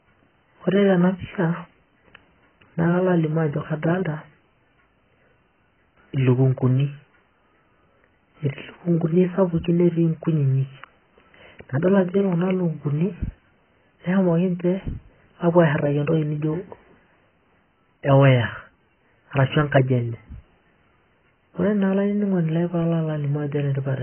Ore tenapisha nakalo alimu ajo kadolta olukunguni etii lukunguni sapukin netii nkutitik ore kuna lukunguni neyawuaki aponuarashu enkaji enye ore na olaininingoni lai palo alimu ano enetipat